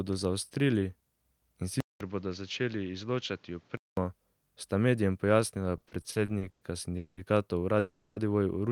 bodo zaostrili, in sicer bodo začeli izločati opremo, sta medijem pojasnila predsednika sindikatov Radivoj